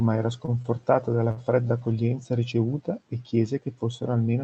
era sconfortata dalla fredda accoglienza ricevuta e chiese che fossero almeno